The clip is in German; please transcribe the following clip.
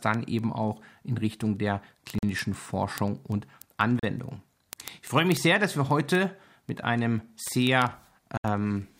dann eben auch in Richtung der klinischen Forschung und Anwendung? Ich freue mich sehr, dass wir heute mit einem sehr ähm,